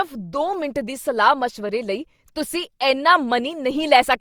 ਦੋ ਮਿੰਟ ਦੀ ਸਲਾਹ ਮਸ਼ਵਰੇ ਲਈ ਤੁਸੀਂ ਇੰਨਾ ਮਨੀ ਨਹੀਂ ਲੈ